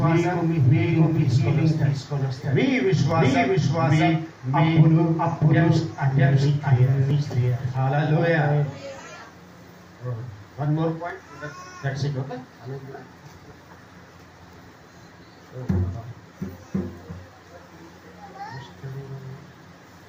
Vishwasam, we come healing peace constant. We Vishwasam, we Apunu depths and nuclear. Hallelujah. One more point, that's it, okay? Hallelujah.